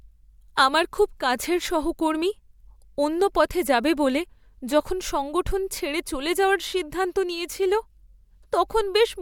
আমার খুব কাছের সহকর্মী অন্য পথে যাবে বলে যখন সংগঠন ছেড়ে চলে যাওয়ার সিদ্ধান্ত নিয়েছিল, তখন বেশ